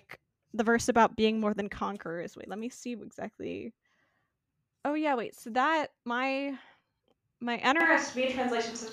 the verse about being more than conquerors. Wait, let me see exactly. Oh, yeah. Wait. So that, my. My NRSV translation says